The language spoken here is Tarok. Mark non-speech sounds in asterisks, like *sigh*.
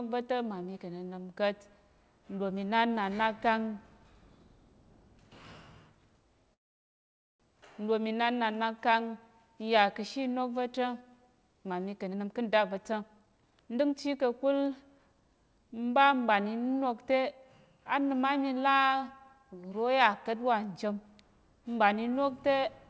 va̱ ta̱ mma mi kà̱ nnənəm ka̱t. Nɗom inan na nak kang *noise* nɗom inan na nak kang n yà ka̱ she inok va̱ ta̱ mma mi ka̱ nnənəm ká̱ nda va̱ ta̱. N ɗingchi ka̱kul m ɓa m ɓan inənok te á nəm á mi la unəm ro yà ka̱t wa njem, m ɓan inok te